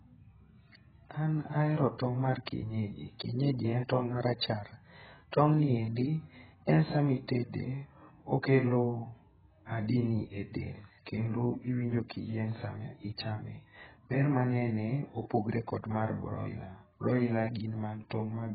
An ahero tong' mar kienyeji kienyeji en tong' marachar tong ni endi en sami tede okelo madini e del kendo iwinjo kiyieng' sama ichame .Ber manene opogore gi mar broiler, broiler gin tong' ma